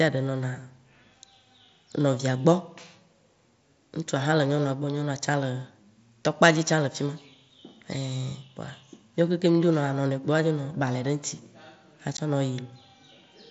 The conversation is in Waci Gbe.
nɔna nɔvia gbɔ. Ŋutsua hã le nyɔnua gbɔ, nyɔnua tsã le tɔ kpadzi tsã le fima, ein kpoa mìɔ kekem mì dzo nɔna nɔnɔewo gbɔ adzo nɔ balɛ ɖe eŋti atsɔ nɔ yi loo